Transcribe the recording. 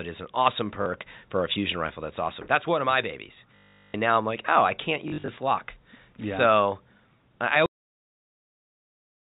is an awesome perk for a fusion rifle. That's awesome. That's one of my babies. And now I'm like, oh, I can't use this lock. Yeah. So I